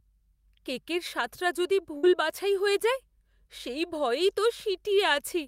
কেকের স্বাদটা যদি ভুল বাছাই হয়ে যায়, সেই ভয়েই তো সিঁটিয়ে আছি।